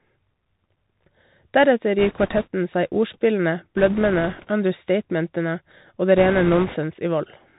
Deretter gir kvartetten seg ordspillene, blødmene, understatementene og det rene nonsens i vold.